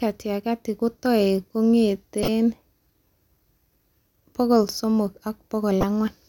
katiakati ko toek kongetee 300 ak 400